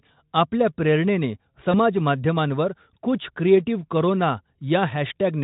आपल्या प्रेरणेने समाज माध्यमांवर कुछ क्रिएटिव करो ना या हॅशटॅग